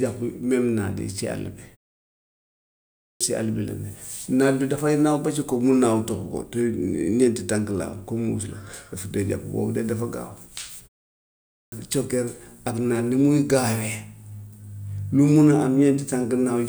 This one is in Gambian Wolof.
jàpp même naat yi ci àll bi si àll bi la ne naat bi dafay naaw ba si kaw mu naaw topp ko te ñeenti tànk la am comme muus la daf dee jàpp boobu de dafa gaaw, cokkeer ak naat ni muy gaawee lu mun a am ñeenti tànk naaw